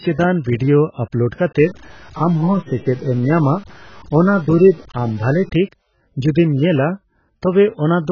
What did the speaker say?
ᱥᱮᱪᱮᱫᱟᱱ ᱵᱷᱤᱰᱭᱳᱭ ᱟᱯᱞᱳᱰ ᱠᱟᱛᱮᱫ ᱟᱢᱦᱚᱸ ᱥᱮᱪᱮᱫ ᱮᱢ ᱧᱟᱢᱟ ᱚᱱᱟ ᱫᱩᱨᱤᱵ ᱟᱢ ᱵᱷᱟᱞᱮ ᱴᱷᱤᱠ ᱡᱚᱫᱤᱢ ᱧᱮᱞᱟ ᱛᱚᱵᱮ ᱚᱱᱟ